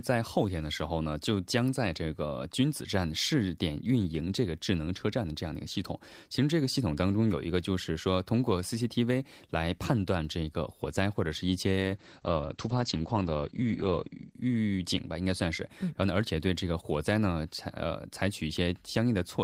在后天的时候呢，就将在这个君子站试点运营这个智能车站的这样的一个系统。其实这个系统当中有一个，就是说通过 CCTV 来判断这个火灾或者是一些呃突发情况的预呃。预警吧，应该算是。然后呢，而且对这个火灾呢，采呃采取一些相应的措